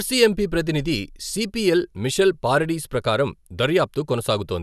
C M P ప్రతినిధి C P L, Michelle Paradis ప్రకారం, దర్యాప్తు కొనసాగుతోంది.